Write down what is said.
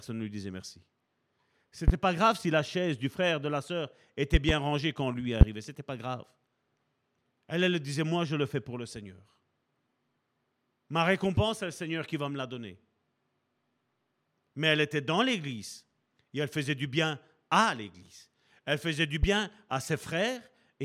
personne ne lui disait merci. C'était pas grave si la chaise du frère, de la sœur était bien rangée quand lui arrivait. C'était pas grave. Elle, elle disait Moi, je le fais pour le Seigneur. Ma récompense, c'est le Seigneur qui va me la donner. Mais elle était dans l'église et elle faisait du bien à l'Église. Elle faisait du bien à ses frères et